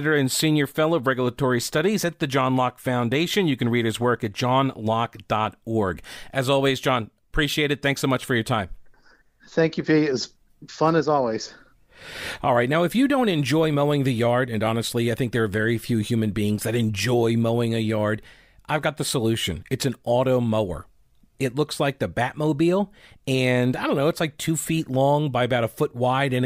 and senior fellow of regulatory studies at the John Locke Foundation. You can read his work at johnlocke.org. As always, Jon, appreciate it. Thanks so much for your time. Thank you, Pete. It's fun as always. All right. Now, if you don't enjoy mowing the yard, and honestly, I think there are very few human beings that enjoy mowing a yard, I've got the solution. It's an auto mower. It looks like the Batmobile, and I don't know, it's like two feet long by about a foot wide, and